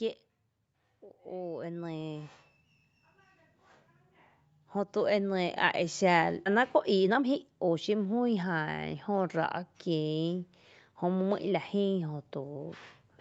kié’ o e nɇɇ jö tu e nɇɇ a exa é náá’ köö íí ná’ mý jï’ o xi my jún jan jö ráá’ kién jö my mï’n la jyy jötu